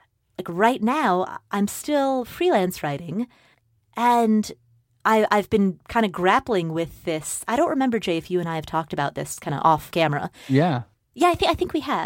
like, right now, I'm still freelance writing. And I, have been kind of grappling with this. I don't remember, Jay, if you and I have talked about this kind of off camera. Yeah. Yeah, I, th- I think we have.